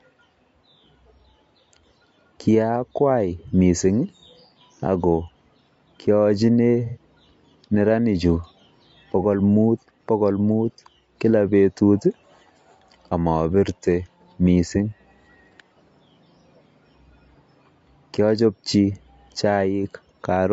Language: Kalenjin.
Kiaakwai miising ako kiayachine neranichu bokolmut bokolmut kila beetut ako maapirte miising. Kiachopchi chaik Karon